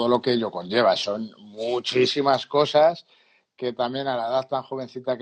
lo que ello conlleva, son muchísimas cosas que también a la edad tan jovencita que